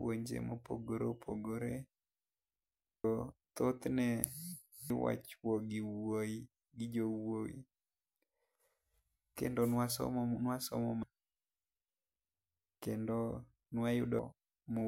ma opogore opogore thothne oriwa chuo gi wuoyi gi jowuoyi kendo ne wasomo ne wasomo kendo ne wayudo ma